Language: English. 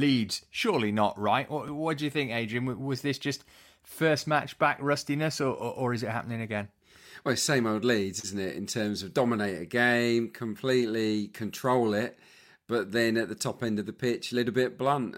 Leeds, surely not right. What, what do you think, Adrian? Was this just first match back rustiness, or, or, or is it happening again? Well, same old Leeds, isn't it? In terms of dominate a game, completely control it but then at the top end of the pitch, a little bit blunt